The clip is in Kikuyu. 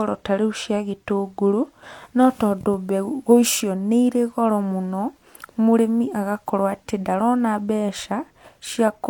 goro ta rĩũ cia gĩtũngũrũ, no tondũ mbegũ icio nĩ irĩ goro mũno, mũrĩmi agakorwo atĩ ndarona mbeca cĩa